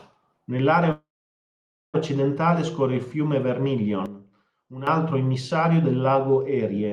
Nell'area occidentale scorre il fiume "Vermillion" un altro immissario del lago Erie.